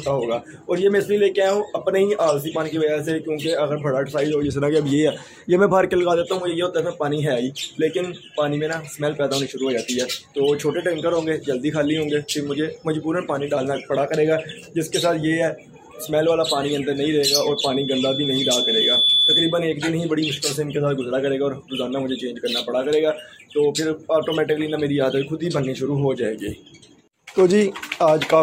होता होगा और ये मैं इसलिए लेके आया हूँ अपने ही आलसी पानी की वजह से क्योंकि अगर बड़ा साइज़ हो जिस तरह की अब ये है ये मैं भर के लगा देता हूँ ये होता है पानी है ही लेकिन पानी में ना स्मेल पैदा होनी शुरू हो जाती है तो छोटे ड्रिंकर होंगे जल्दी खाली होंगे फिर मुझे मजबूरन पानी डालना पड़ा करेगा जिसके साथ ये है स्मेल वाला पानी अंदर नहीं रहेगा और पानी गंदा भी नहीं रहा करेगा तकरीबन एक दिन ही बड़ी मुश्किल से इनके साथ गुजरा करेगा और रोज़ाना मुझे चेंज करना पड़ा करेगा तो फिर ऑटोमेटिकली ना मेरी आदत खुद ही बननी शुरू हो जाएगी तो जी आज